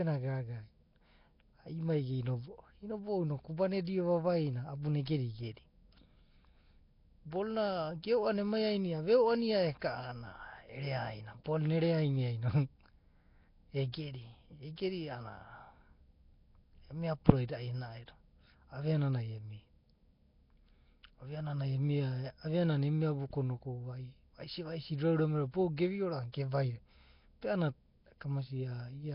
venia gaga, ai imai igana inobo’o noku. ubana edio vavaina abuna egedigedi. Bolo na geo’ania emai a’anana veo’ani eka. aonanai. ere aina. belon a ere’aina inokuegedi a’anana. emia pura enao do. avea nani emia do. ovea nanai emia buku noku ai. vaisi da uraurameda gevioria a’anana ai gevainai. be a’anana ai kamasia ia.